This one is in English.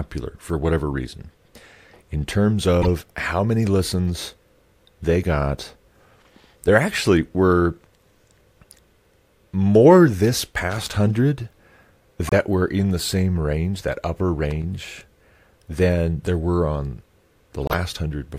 popular for whatever reason in terms of how many listens they got there actually were more this past hundred that were in the same range, that upper range, than there were on the last hundred